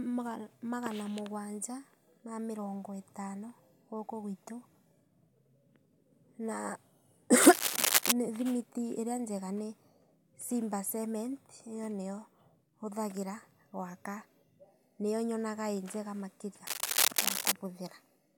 magana mūgwanja ma mĩrongo ĩtano gūkū gwitū. Na thimiti ĩrĩa njega nĩ Simba Cement ĩyo nĩyo hūthagĩra gūaka, nĩyo nyonaga ĩ njega makĩria ya kūbūthĩra